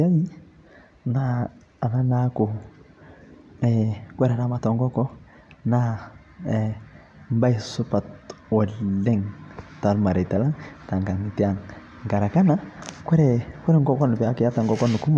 siai naa anaa naaku kore ramat e nkokoo naa mbai supat oleng talmareita lang tankangitee aang ngarake anaa kore nkokon peaku iata nkokon kumoo